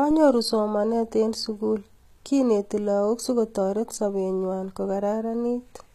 Konyoru somanet eng sugul ,kiineti lagook sigotaret sobengwany kogararanitu